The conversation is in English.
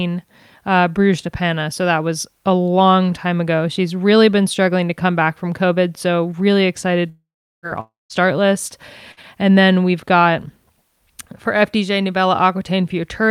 uh, Bruges de Panne, so that was a long time ago. She's really been struggling to come back from COVID, so really excited her start list. And then we've got for FDJ Nouvelle Aquitaine